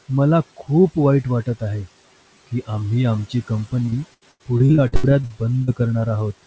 मला खूप वाईट वाटत आहे की आम्ही आमची कंपनी पुढील आठवड्यात बंद करणार आहोत,